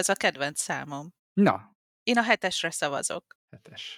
az a kedvenc számom. Na. Én a hetesre szavazok. Hetes.